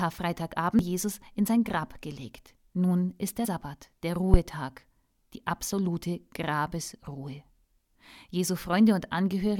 Karfreitagabend Jesus in sein Grab gelegt. Nun ist der Sabbat, der Ruhetag, die absolute Grabesruhe. Jesu Freunde und Angehörige